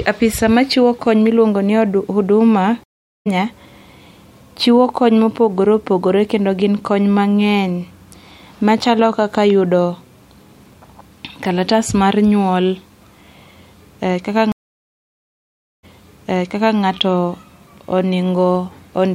ofisa machiwo kony miluongo ni huduma Kenya chiwo kony mopogore opogore kendo gin kony mang'eny machalo kaka yudo kalatas mar nyuol. Kaka ng'ato onengo